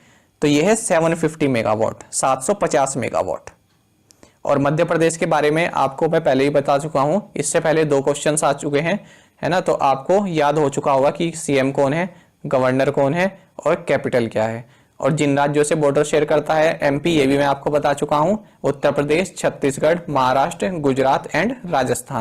तो यह है 750 मेगावाट 750 मेगावाट और मध्य प्रदेश के बारे में आपको मैं पहले ही बता चुका हूँ इससे पहले दो क्वेश्चन आ चुके हैं है ना तो आपको याद हो चुका होगा कि सीएम कौन है गवर्नर कौन है और कैपिटल क्या है और जिन राज्यों से बॉर्डर शेयर करता है एमपी ये भी मैं आपको बता चुका हूँ उत्तर प्रदेश छत्तीसगढ़ महाराष्ट्र गुजरात एंड राजस्थान